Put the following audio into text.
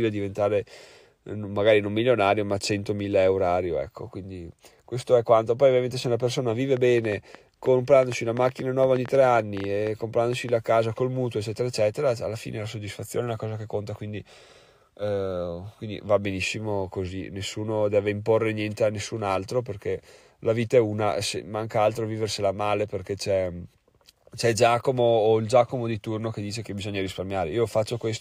diventare mm, magari non milionario ma 100.000 euro, ecco, quindi questo è quanto. Poi ovviamente se una persona vive bene, comprandosi una macchina nuova ogni tre anni e comprandosi la casa col mutuo, eccetera, eccetera, alla fine la soddisfazione è una cosa che conta, quindi, eh, quindi va benissimo così, nessuno deve imporre niente a nessun altro perché la vita è una, se manca altro viversela male perché c'è, c'è Giacomo o il Giacomo di turno che dice che bisogna risparmiare, io faccio questo